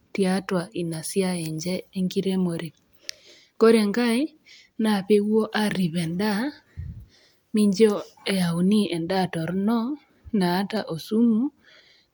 tiatua inasiai enche enkiremore. Ore enkae naa peepuo aarip endaa mincho eyauni endaa torono naata osumu,